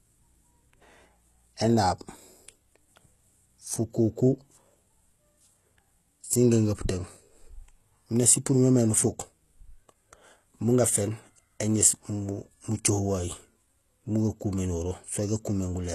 énaab fukuku sin gaŋeputung nak sipuur mémé nufuk bugaféén éŋéés mucohoheey bu gakuménoro soit gakuméén gulé